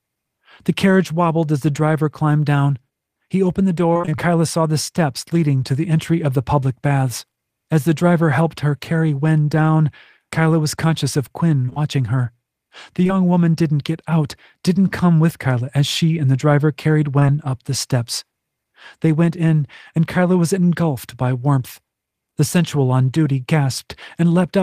The carriage wobbled as the driver climbed down. He opened the door, and Kyla saw the steps leading to the entry of the public baths. As the driver helped her carry Wen down, Kyla was conscious of Quinn watching her. The young woman didn't get out, didn't come with Kyla as she and the driver carried Wen up the steps. They went in, and Kyla was engulfed by warmth. The sensual on duty gasped and leapt